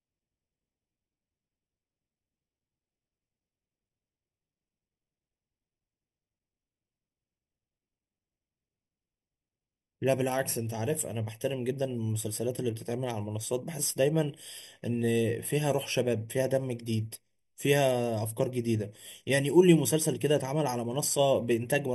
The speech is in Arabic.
لا بالعكس انت عارف انا بحترم جدا المسلسلات اللي بتتعمل على المنصات بحس دايما ان فيها روح شباب فيها دم جديد فيها افكار جديده يعني قول لي مسلسل كده اتعمل على منصه بانتاج